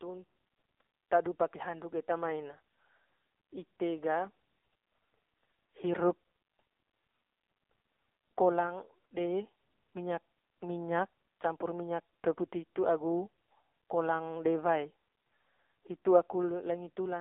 ember hitu ite ga hirup kolang de miinyak minyyak ampur minya kayu puti hitu agu kolang de wae hitu aku laing hitu